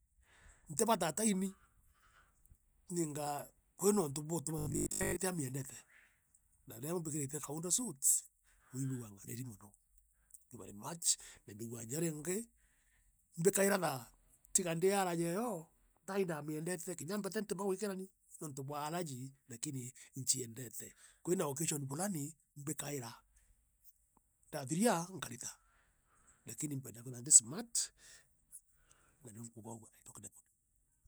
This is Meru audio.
Nti bata aa tai nii ninga kwina uuntu bwa utuma miikira iindi tia miendete. Na riria mbikirite kaunda suit mbigagua nganiri mono, thank you very much, na imbigagua inya riingi imbikaira thaa, tia ndi allergy eyo, thaa indamiendete, kinya mbete ntiumbaa wiikira ni niuntu bwa allergy, lakini inciendete. Kwina ocassion fulani, imbikaira, ndaathiria, nkarita lakini impendaa kwithirwa ndi smart